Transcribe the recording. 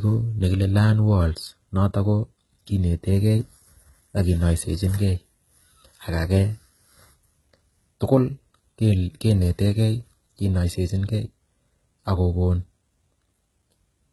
ko nekile Learnwords notok ko kinetegei ak kinaisechingei ak age tugul kinetegei kinaisechingei ak kogon